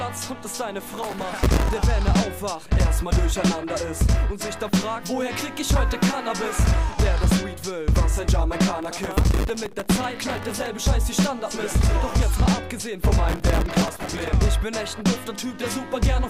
platzt und es deine Frau macht. Der, wenn er aufwacht, erstmal durcheinander ist und sich dann fragt, woher krieg ich heute Cannabis? Der das Weed will, was ein Jamaikaner kifft, der mit der Zeit knallt derselbe Scheiß wie Standardmist. Doch jetzt mal abgesehen von meinem derben Grasproblem, ich bin echt ein dufter Typ, der super gern auf